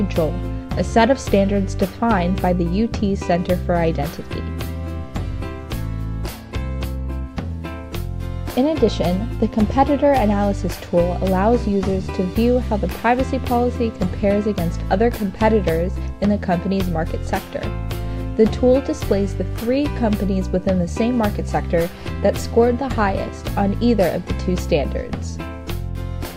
control, a set of standards defined by the UT Center for Identity. In addition, the competitor analysis tool allows users to view how the privacy policy compares against other competitors in the company's market sector. The tool displays the three companies within the same market sector that scored the highest on either of the two standards.